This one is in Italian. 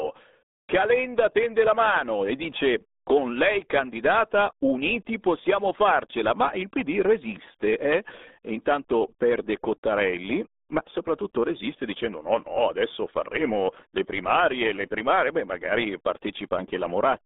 Calenda tende la mano e dice con lei candidata, uniti possiamo farcela, ma il PD resiste eh? e intanto perde Cottarelli ma soprattutto resiste dicendo no, no, adesso faremo le primarie, le primarie, beh magari partecipa anche la Moratti